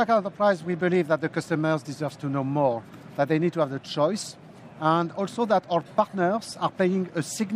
Enterprise, we believe that the customers deserve to know more, that they need to have the choice, and also that our partners are playing a